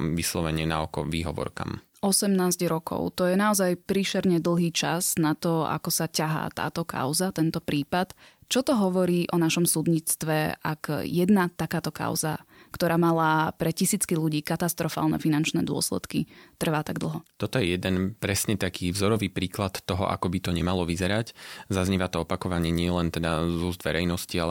vyslovene na oko výhovorkám. 18 rokov. To je naozaj príšerne dlhý čas na to, ako sa ťahá táto kauza, tento prípad. Čo to hovorí o našom súdnictve, ak jedna takáto kauza, ktorá mala pre tisícky ľudí katastrofálne finančné dôsledky, trvá tak dlho? Toto je jeden presne taký vzorový príklad toho, ako by to nemalo vyzerať. Zaznieva to opakovanie nielen teda z úst verejnosti, ale